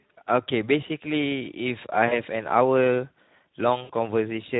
okay basically If I have an hour long conversation